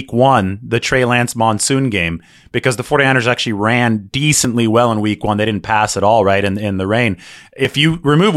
one, the Trey Lance monsoon game, because the 49ers actually ran decently well in week one. They didn't pass at all, right, in, in the rain. If you remove